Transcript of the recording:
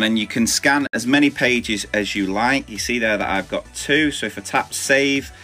then you can scan as many pages as you like. You see there that I've got two. So if I tap save,